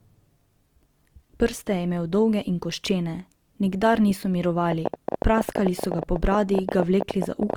Prste je imel dolge in koščene, nikdar niso mirovali, praskali so ga po bradi, ga vlekli za